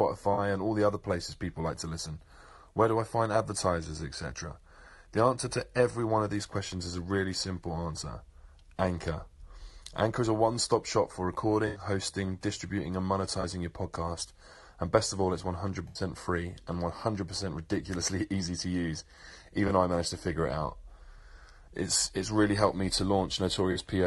Spotify, and all the other places people like to listen? Where do I find advertisers, etc.? The answer to every one of these questions is a really simple answer Anchor. Anchor is a one stop shop for recording, hosting, distributing, and monetizing your podcast. And best of all, it's 100% free and 100% ridiculously easy to use. Even I managed to figure it out. It's, it's really helped me to launch Notorious